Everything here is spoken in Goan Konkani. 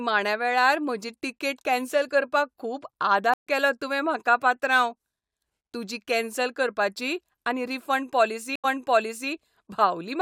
निमाण्या वेळार म्हजी टिकेट कॅन्सल करपाक खूब आदार केलो तुवें म्हाका, पात्रांव. तुजी कॅन्सल करपाची आनी रिफंड पॉलिसी भावली